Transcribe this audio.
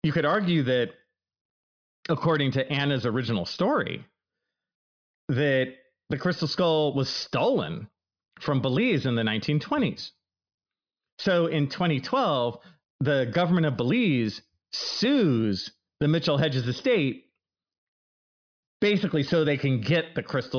you could argue that, according to Anna's original story, that the crystal skull was stolen from Belize in the 1920s. So in 2012, the government of Belize sues the Mitchell Hedges estate basically so they can get the crystal